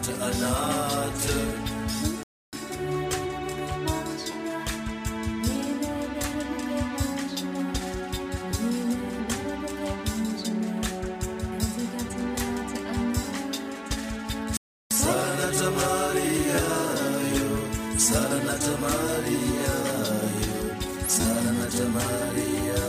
anate Saranata Maria yo Saranata Maria yo Saranata Maria